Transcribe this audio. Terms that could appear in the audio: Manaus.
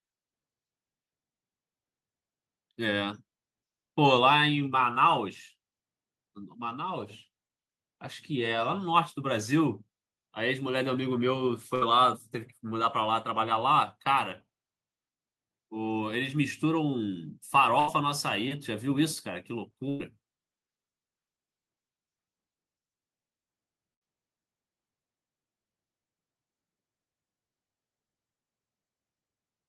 É. Pô, lá em Manaus, Manaus? Acho que é, lá no norte do Brasil, a ex-mulher de um amigo meu foi lá, teve que mudar pra lá, trabalhar lá. Cara, o- eles misturam farofa no açaí. Tu já viu isso, cara? Que loucura.